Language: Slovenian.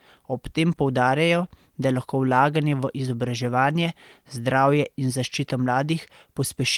Ob tem poudarjajo, da lahko vlaganje v izobraževanje, zdravje in zaščito mladih pospeši